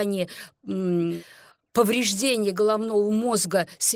повреждения головного мозга,